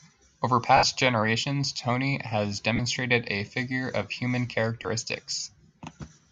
Over past generations Tony has demonstrated a figure of human characteristics.